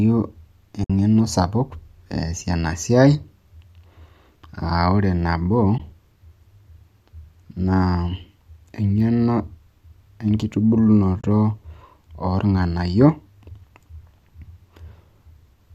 eng'eno sapuk eesie ena siai, ore nabo naa enkitubulunotoo eeorng'anayio,